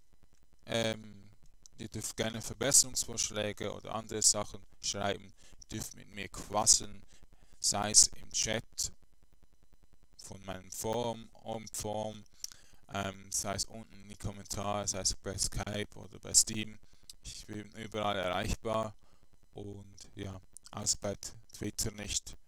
Ihr dürft gerne Verbesserungsvorschläge oder andere Sachen schreiben. Ihr dürft mit mir quasseln, sei es im Chat, von meinem Forum, on Forum, ähm, sei es unten in die Kommentare, sei es bei Skype oder bei Steam. Ich bin überall erreichbar und ja, außer bei Twitter nicht.